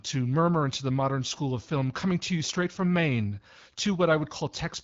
to Murmur into the Modern School of Film, coming to you straight from Maine, to what I would call textbook